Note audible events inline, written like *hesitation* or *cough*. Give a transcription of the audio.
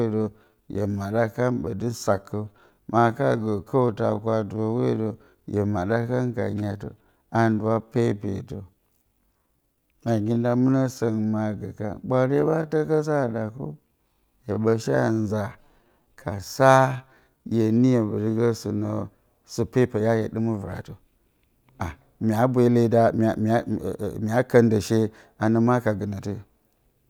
hwodǝw hye maɗa kan ɓǝtɨ sakǝ. Ma ka gǝǝ kǝwtǝ a kwa-tɨfǝ hwodǝw, hye maɗa kan kanyatǝ. Anduwa pepetǝ, ngi nda mɨnǝ sǝngɨ ma gǝkan, ɓwaare ɓa tǝkǝsǝ a ɗakǝw hye ɓǝ shea nza ka sa hye niyo ɓǝtɨ sɨnǝ sǝ pepeya hye ɗɨmǝ vɨratǝ. a mya bweele da, *hesitation* mya kǝndǝ she a nǝ ma ka gɨnǝtǝ yǝ?